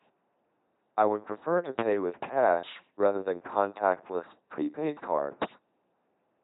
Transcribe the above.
I would prefer to pay with cash rather than contactless prepaid cards.